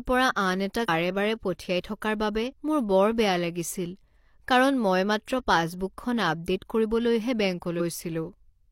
পৰা আন এটা বাৰে বাৰে পঠিয়াই থকাৰ বাবে মোৰ বৰ বেয়া লাগিছিল কাৰণ মই মাত্ৰ পাছবুকখন আপডে'ট কৰিবলৈহে বেংকলৈ গৈছিলোঁ।